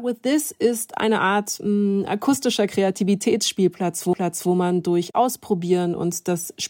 with This ist eine Art mh, mm, akustischer Kreativitätsspielplatz, wo man durch Ausprobieren und das